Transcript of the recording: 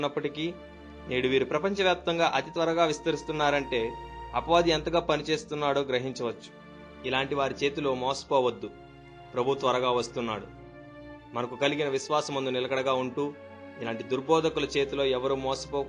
చేస్తున్నప్పటికీ నేడు వీరు ప్రపంచవ్యాప్తంగా అతి త్వరగా విస్తరిస్తున్నారంటే అపవాది ఎంతగా పనిచేస్తున్నాడో గ్రహించవచ్చు ఇలాంటి వారి చేతిలో మోసపోవద్దు ప్రభు త్వరగా వస్తున్నాడు మనకు కలిగిన విశ్వాసమందు నిలకడగా ఉంటూ ఇలాంటి దుర్బోధకుల చేతిలో ఎవరూ మోసపోకూడదనే